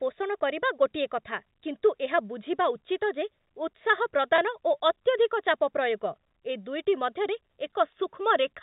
ପୋଷଣ କରିବା ଗୋଟିଏ କଥା, କିନ୍ତୁ ଏହା ବୁଝିବା ଉଚିତ ଯେ ଉତ୍ସାହ ପ୍ରଦାନ ଓ ଅତ୍ୟଧିକ ଚାପ ପ୍ରୟୋଗ, ଏ ଦୁଇଟି ମଧ୍ୟରେ ଏକ ସୂକ୍ଷ୍ମ ରେଖା